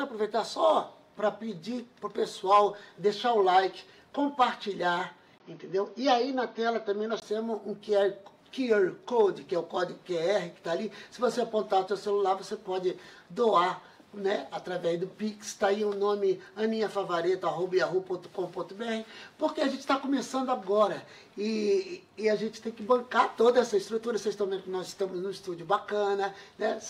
aproveitar só para pedir para o pessoal deixar o like compartilhar, entendeu? E aí na tela também nós temos um QR, QR Code, que é o código QR que está ali. Se você apontar o seu celular, você pode doar né, através do Pix, está aí o nome aninhafavareta.com.br, porque a gente está começando agora e, e, a gente tem que bancar toda essa estrutura. Vocês estão vendo que nós estamos num estúdio bacana, né,